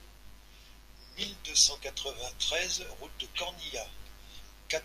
mille deux cent quatre-vingt-treize route de Cornillas,